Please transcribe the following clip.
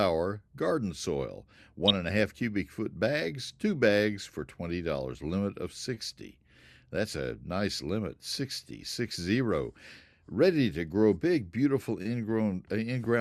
flower garden soil. One and a half cubic foot bags, two bags for $20, limit of 60. That's a nice limit, 60, six zero. Ready to grow big, beautiful ingrown, uh, in-ground